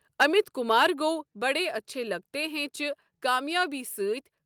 امت کمار گوٚو ''بڑے اچھے لگتے ہیں'' چہِ کامیٲبی سٕتۍ